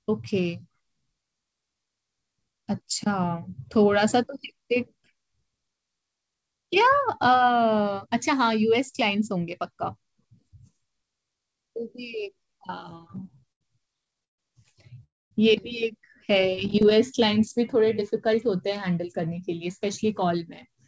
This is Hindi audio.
ओके अच्छा थोड़ा सा तो hectic- क्या अ, अच्छा हाँ यूएस क्लाइंट्स होंगे पक्का ओके ये भी एक है यूएस क्लाइंट्स भी थोड़े डिफिकल्ट होते हैं हैंडल करने के लिए स्पेशली कॉल में